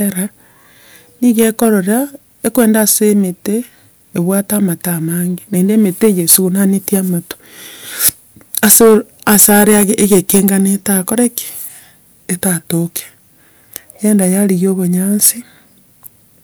nigo ekorora, ekogenda ase emete, ebwate amato amange, naende emete eye ensugunanie amato, asoor- ase are age- egekengane takora ki? Etatoke, yagenda yarigia obonyansi